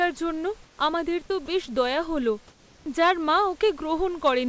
জন্য আমাদের তো বেশ দয়া হল, যার মা ওকে গ্রহণ করেনি।